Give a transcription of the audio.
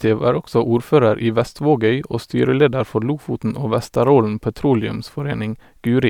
er også ordfører i Vestvågøy og styreleder for Lofoten og Vesterålen Petroleumsforening , Guri